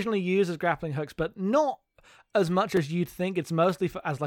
used as grappling hooks, but not as much as you'd think. It's mostly for, as